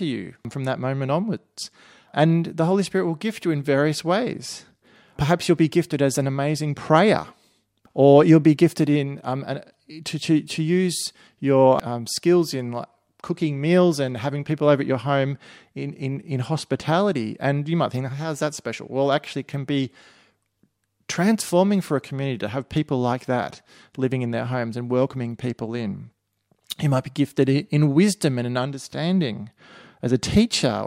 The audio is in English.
you from that moment onwards. And the Holy Spirit will gift you in various ways. Perhaps you'll be gifted as an amazing prayer, or you'll be gifted in um, an, to, to, to use your um, skills in like, cooking meals and having people over at your home in, in, in hospitality. And you might think, how's that special? Well, actually, can be transforming for a community to have people like that living in their homes and welcoming people in. You might be gifted in wisdom and an understanding as a teacher